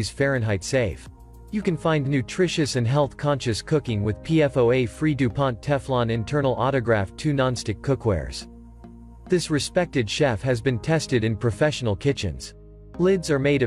Fahrenheit safe. You can find nutritious and health-conscious cooking with PFOA-free DuPont Teflon Internal Autograph 2 nonstick cookwares. This respected chef has been tested in professional kitchens. Lids are made